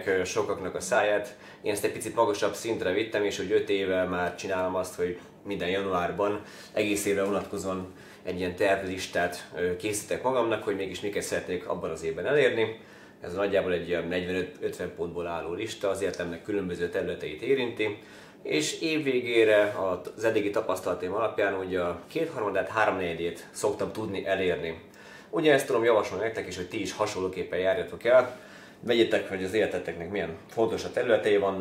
sokaknak a száját. Én ezt egy picit magasabb szintre vittem, és hogy 5 éve már csinálom azt, hogy minden januárban egész évre vonatkozóan egy ilyen tervlistát készítek magamnak, hogy mégis miket szeretnék abban az évben elérni ez nagyjából egy ilyen 45-50 pontból álló lista, az értelmnek különböző területeit érinti, és évvégére az eddigi tapasztalatom alapján hogy a kétharmadát, háromnegyedét szoktam tudni elérni. Ugye ezt tudom javasolni nektek is, hogy ti is hasonlóképpen járjatok el, vegyétek, hogy az életeteknek milyen fontos a területei vannak,